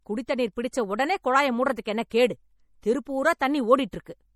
குடிதண்ணீர் பிடிச்சவொடனே, குழாயை மூடறதுக்கென்ன கேடு... தெரு பூரா தண்ணி ஓடிட்டு இருக்கு..